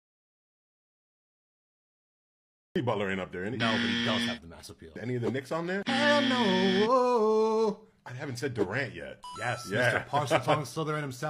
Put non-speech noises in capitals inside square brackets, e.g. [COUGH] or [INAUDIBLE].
Butler ain't up there, any? No, but he does have the mass appeal. Any of the Knicks on there? Hell no. I haven't said Durant yet. Yes, yeah. Mr. Parson [LAUGHS] Tongue Slytherin himself.